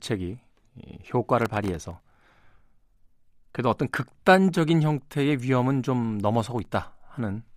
대책이 효과를 발휘해서 그래도 어떤 극단적인 형태의 위험은 좀 넘어서고 있다 하는